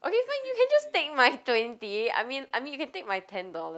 okay fine you can just take my twenty I mean I mean you can take my ten dollars